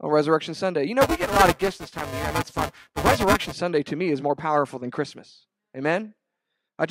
on Resurrection Sunday. You know, we get a lot of gifts this time of the year, and that's fun, but Resurrection Sunday to me is more powerful than Christmas. Amen? I